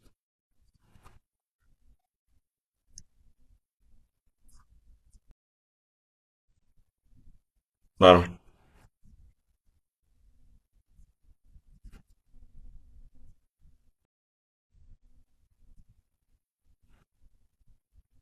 Claro.